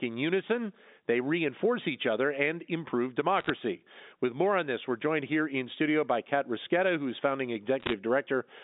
in unison, they reinforce each other and improve democracy. With more on this, we're joined here in studio by Kat Rosqueta, who is founding executive director